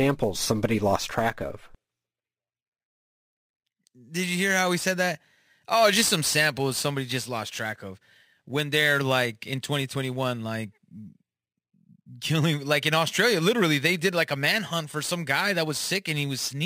samples somebody lost track of. Did you hear how he said that? Oh, just some samples somebody just lost track of. When they're like in 2021, like killing like in Australia literally they did like a manhunt for some guy that was sick and he was